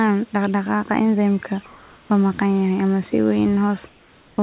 dhaqdhaqaaqa enzymeka waa maqan yahay ama si weyn hoos